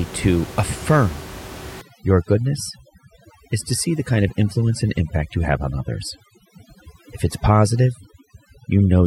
to affirm your goodness is to see the kind of influence and impact you have on others. If it's positive, you know